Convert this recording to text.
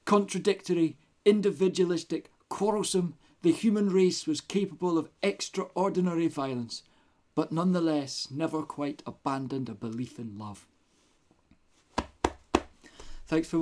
contradictory, individualistic, quarrelsome, the human race was capable of extraordinary violence, but nonetheless never quite abandoned a belief in love. Thanks for